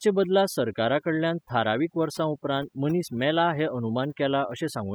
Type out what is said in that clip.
बदला सरकाराकडल्यान थारावीक वर्सां उपरांत मनीस मेला हें अनुमान केलां अशें सांगूं